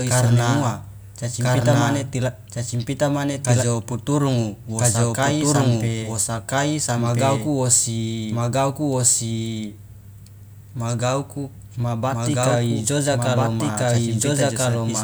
isonenguwa karna cacing pita mane kajo puturungu wo sakai sampe magauku wosi ma gauku ma bati kai jojaka lo ma